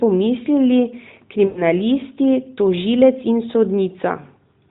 pomislili kriminalisti, tožilec in sodnica.